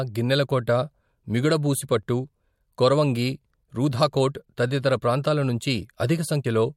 గిన్నెలకోట, మిగుడబూసిపట్టు, కొరవంగి, రూధాకోట్ తదితర ప్రాంతాల నుంచి, అధికసంఖ్యలో,